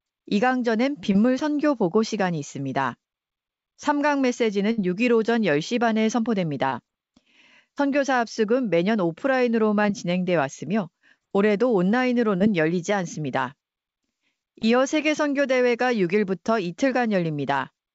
2강 전엔 빗물 선교 보고 시간이 있습니다. 3강 메시지는 6일 오전 10시 반에 선포됩니다. 선교사 합숙은 매년 오프라인으로만 진행돼 왔으며 올해도 온라인으로는 열리지 않습니다. 이어 세계 선교 대회가 6일부터 이틀간 열립니다.